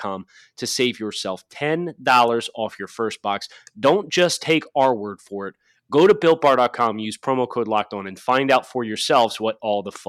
to save yourself $10 off your first box. Don't just take our word for it. Go to builtbar.com, use promo code locked on, and find out for yourselves what all the